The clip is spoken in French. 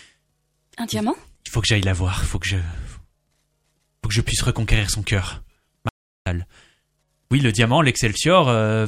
Un diamant Il faut que j'aille la voir, faut que je. Faut que je puisse reconquérir son cœur, Chantal. Oui, le diamant, l'Excelsior, 24